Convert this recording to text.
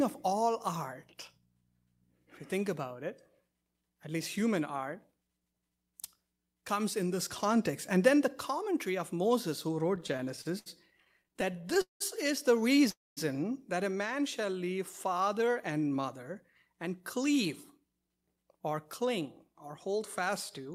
of all art, if you think about it, at least human art, comes in this context. And then the commentary of Moses, who wrote Genesis, that this is the reason that a man shall leave father and mother and cleave or cling or hold fast to